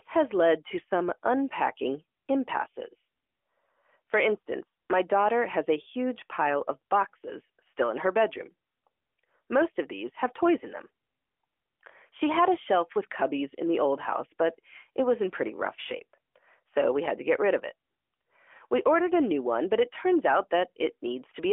has led to some unpacking impasses. For instance, my daughter has a huge pile of boxes still in her bedroom. Most of these have toys in them. She had a shelf with cubbies in the old house, but it was in pretty rough shape, so we had to get rid of it. We ordered a new one, but it turns out that it needs to be